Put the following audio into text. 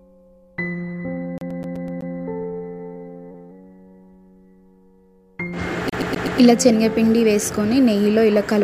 ఇలా శనగపిండి వేసుకొని నెయ్యిలో ఇలా